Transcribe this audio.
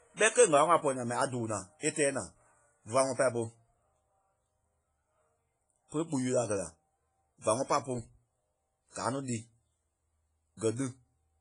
ɓɛ kélee ŋ̀áloŋ a pɔri naa ma a dóo naa e tɛɛ naa fé pai ŋɔnɔ pâi polu. Bere kpuu a gɛ́ la. Va ŋɔnɔ pai polu gaa nɔ lii, gɛ lí,